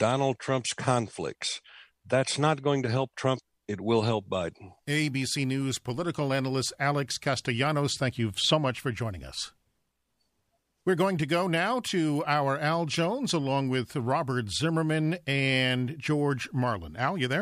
Donald Trump's conflicts. That's not going to help Trump. It will help Biden. ABC News political analyst Alex Castellanos, thank you so much for joining us. We're going to go now to our Al Jones along with Robert Zimmerman and George Marlin. Al, you there?